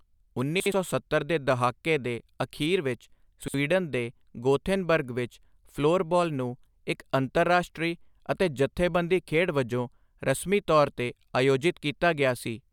ਉੱਨੀ ਸੌ ਸੱਤਰ ਦੇ ਦਹਾਕੇ ਦੇ ਅਖ਼ੀਰ ਵਿੱਚ ਸਵੀਡਨ ਦੇ ਗੋਥੇਨਬਰਗ ਵਿੱਚ ਫਲੋਰਬਾਲ ਨੂੰ ਇੱਕ ਅੰਤਰਰਾਸ਼ਟਰੀ ਅਤੇ ਜਥੇਬੰਦੀ ਖੇਡ ਵਜੋਂ ਰਸਮੀ ਤੌਰ 'ਤੇ ਆਯੋਜਿਤ ਕੀਤਾ ਗਿਆ ਸੀ।